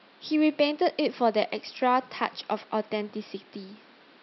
he repainted it for that extra touch of authenticity